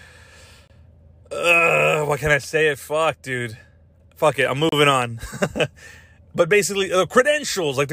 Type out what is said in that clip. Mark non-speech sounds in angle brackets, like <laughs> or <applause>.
what can I say? It fuck, dude. Fuck it. I'm moving on. <laughs> but basically, uh, the credentials, like the